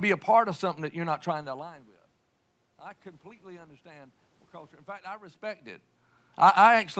be a part of something that you're not trying to align with. I completely understand culture. In fact, I respect it. I, I actually